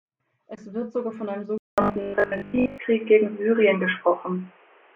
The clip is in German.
Es wird sogar von einem sogenannten Präventivkrieg gegen Syrien gesprochen.